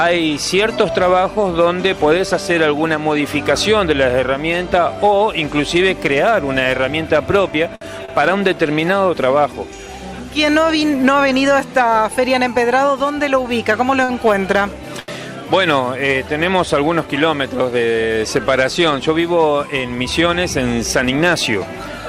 Hay ciertos trabajos donde puedes hacer alguna modificación de las herramientas o inclusive crear una herramienta propia para un determinado trabajo. Quien no, no ha venido a esta feria en Empedrado, ¿dónde lo ubica? ¿Cómo lo encuentra? Bueno, eh, tenemos algunos kilómetros de separación. Yo vivo en Misiones, en San Ignacio.